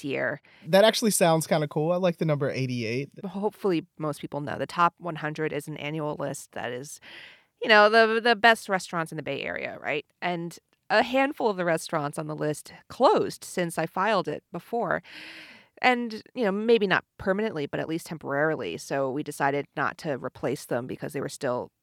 year. That actually sounds kind of cool. I like the number 88. Hopefully, most people know the top 100 is an annual list that is, you know, the the best restaurants in the Bay Area, right? And a handful of the restaurants on the list closed since I filed it before and you know maybe not permanently but at least temporarily so we decided not to replace them because they were still